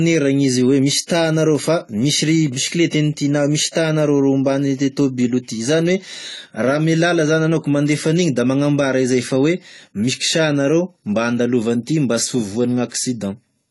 faneragny izy io oe misitaha anareo fa misy bisikilety zany ty na misitaha anareo ro omban'ito tôbily ity, zany oe raha ame lala zany anao k'da mandefa an'iny da magnambara izay fa oe mikisaha anareo mba andalovan'ity mba sy ho voan'ny gn'accident.